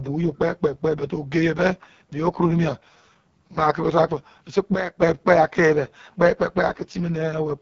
bo ye kpe kpe kpe but oge ye me bi yo koro emi yan ma keme tara keme mese kpe kpe a ke timi